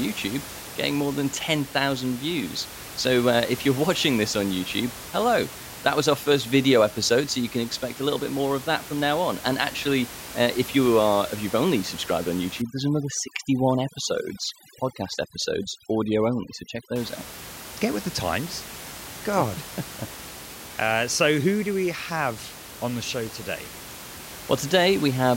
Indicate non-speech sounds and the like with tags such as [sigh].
YouTube, getting more than 10,000 views. So uh, if you're [laughs] watching this on YouTube, hello. That was our first video episode, so you can expect a little bit more of that from now on. And actually, uh, if you are if you've only subscribed on YouTube, there's another 61 episodes, podcast episodes, audio only. So check those out. Get with the times. [laughs] God. uh, so who do we have on the show today? Well, today we have